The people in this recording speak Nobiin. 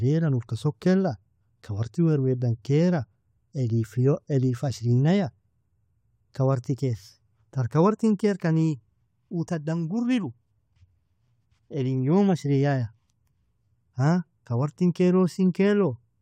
elalan urka sokela, kawartin werwedan kera, elifio eli fa ashringnaya, kawarti kere, tar kawartin kerekani uu tadan gurilu, elinyom ashriaya." kawartin kerosinkelo."